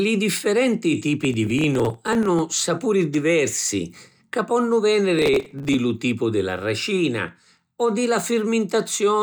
Li differenti tipi di vinu hannu sapuri diversi ca ponnu veniri di lu tipu di la racina o di la firmintazioni